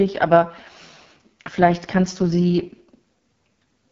aber vielleicht kannst du sie,